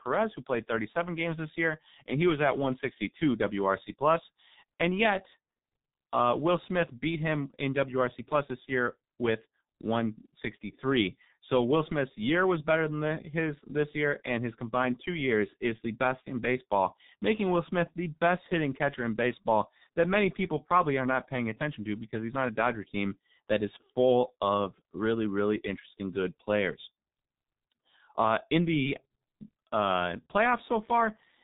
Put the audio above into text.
Perez, who played 37 games this year, and he was at 162 WRC plus. And yet, uh, Will Smith beat him in WRC plus this year with 163. So Will Smith's year was better than the, his this year, and his combined two years is the best in baseball, making Will Smith the best hitting catcher in baseball that many people probably are not paying attention to because he's on a Dodger team that is full of really, really interesting good players. Uh, in the uh, playoffs so far,